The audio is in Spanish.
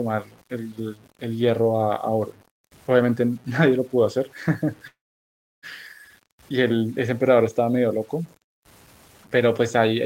el, el hierro a, a oro. Obviamente nadie lo pudo hacer, y el, ese emperador estaba medio loco, pero pues hay,